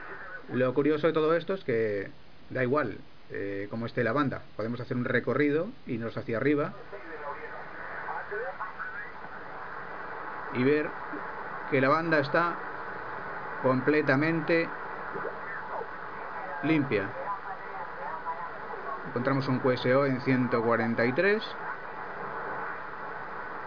Lo curioso de todo esto es que da igual eh, como esté la banda. Podemos hacer un recorrido, y irnos hacia arriba y ver que la banda está completamente limpia. Encontramos un QSO en 143.